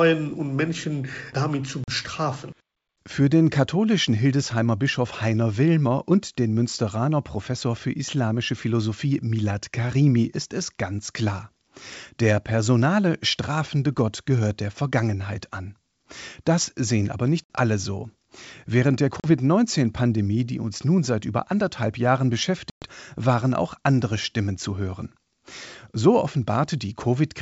und Menschen damit zu bestrafen. Für den katholischen Hildesheimer Bischof Heiner Wilmer und den Münsteraner Professor für islamische Philosophie Milad Karimi ist es ganz klar. Der personale, strafende Gott gehört der Vergangenheit an. Das sehen aber nicht alle so. Während der Covid-19-Pandemie, die uns nun seit über anderthalb Jahren beschäftigt, waren auch andere Stimmen zu hören. So offenbarte die Covid-Krise